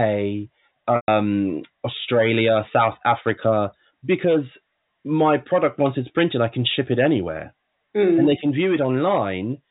UK, um, Australia, South Africa, because my product once it's printed, I can ship it anywhere, mm. and they can view it online